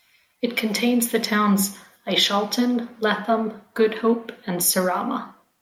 It contains the towns Aishalton, Lethem, Good Hope and Surama.